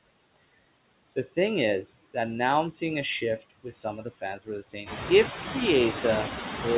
The thing is that now I'm seeing a shift with some of the fans where they're saying if Chiesa